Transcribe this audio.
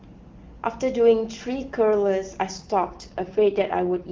after doing three curlers I stopped afraid that I would